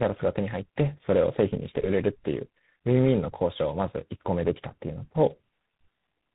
ガラスが手に入って、それを製品にして売れるっていう、ウィンウィンの交渉をまず1個目できたっていうのと、